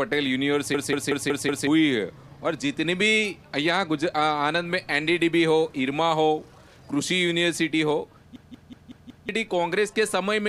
Patel university हुई है और जितनी भी यहाँ आनंद में एनडीडीबी हो इरमा हो कृषि यूनिवर्सिटी हो कांग्रेस के समय में